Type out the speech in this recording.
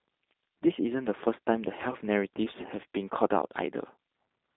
this isn't the first time the health narratives have been called out either